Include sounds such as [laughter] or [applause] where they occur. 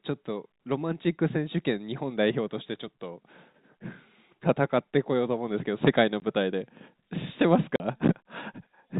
ちょっと、ロマンチック選手権日本代表としてちょっと戦ってこようと思うんですけど、世界の舞台で。してますか [laughs]